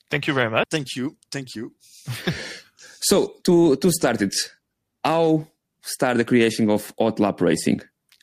Thank you very much. Thank you. Thank you. so to to start it, how start the creation of Hot Lap Racing?